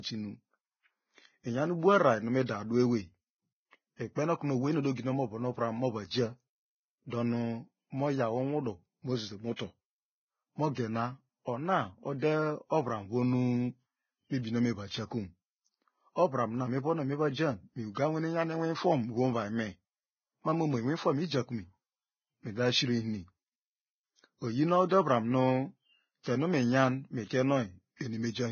kotinum inyan abua arar mida adu ewey ikponoknu ovay mu okpene okun nyo movram mova ja moyaw unwudu mosisemuto moyena mna ode ovramuo mebine okum mevoja kom? Ovramuo mivonu mi va jan miganware nyan inwifiwon mu uvay me mamomo inwifwom mu uvary me mamomo inwifwom ijakume mitashirehire oyino dow uoramu tenuminyan mukiemo eni mejahine